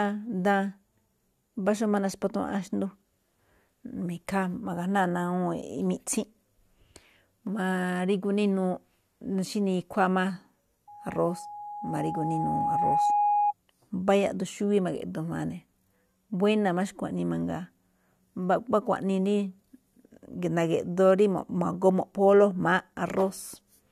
daan, mbá xó naxpátuaꞌán xndú, mi̱khaa ma̱ga̱náa̱ ná awúun miꞌtsínꞌ, ma̱ari̱gu ná inuu xí nikhuáa máꞌ arrós, ma̱rigu ne̱ ná inuu arrós. Mbá yaꞌduun xúwí ma̱gi̱ꞌdoo jma̱á ne̱ buéna̱ máꞌ xkuaꞌnii mangaa, mbá xkuaꞌnii rí na̱ge̱ꞌdoo rí magoo mo̱ꞌpholóꞌ jma̱á arrós.